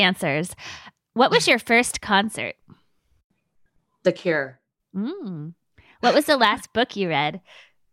answers. What was your first concert? The Cure. Mm. What was the last book you read?